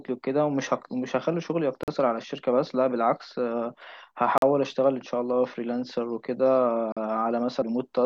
وكده ومش هك... مش هخلي شغلي يقتصر على الشركه بس لا بالعكس آه، هحاول اشتغل ان شاء الله فريلانسر وكده آه، على مثلا ريموت